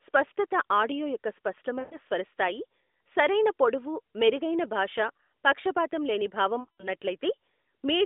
స్పష్టత ఆడియో యొక్క స్పష్టమైన స్వరస్థాయి సరైన పొడవు మెరుగైన భాష పక్షపాతం లేని భావం ఉన్నట్లయితే